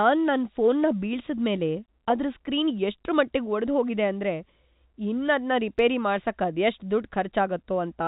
ನಾನ್‌ ನನ್‌ ಫೋನ್‌ನ ಬೀಳ್ಸಿದ್ಮೇಲೆ ಅದ್ರ್‌ ಸ್ಕ್ರೀನ್‌ ಎಷ್ಟ್ರಮಟ್ಟಿಗ್‌ ಒಡ್ದ್‌ಹೋಗಿದೆ ಅಂದ್ರೆ ಇನ್ನದ್ನ ರಿಪೇರಿ ಮಾಡ್ಸಕ್‌ ಅದೆಷ್ಟ್‌ ದುಡ್ಡ್‌ ಖರ್ಚಾಗತ್ತೋ ಅಂತ